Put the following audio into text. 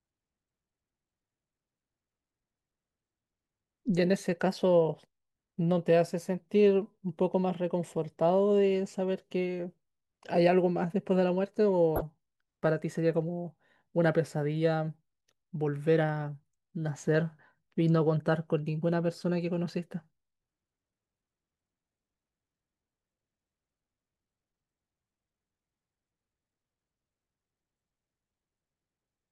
Y en ese caso, ¿no te hace sentir un poco más reconfortado de saber que hay algo más después de la muerte? ¿O para ti sería como una pesadilla volver a nacer y no contar con ninguna persona que conociste?